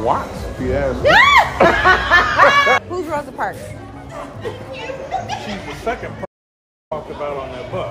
Watts, if you ask me. Who's Rosa Parks? She's the second person talked about on that bus.